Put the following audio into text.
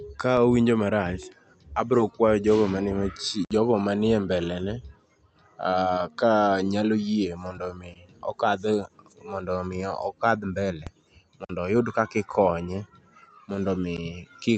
Ka owinjo marach, abro kwayo jogo mani machie, jogo manie mbele ne ka nyalo yie mondo mi okadh mondo mi okadh mbele. Mondo oyud kaki konye, mondo mi kik